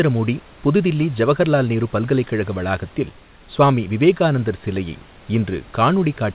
மோடி, புதுதில்லி ஜவஹர்லால் நேரு பல்கலைக்கழக வளாகத்தில், சுவாமி விவேகானந்தர் சிலையை இன்று காணொளலி காட்சி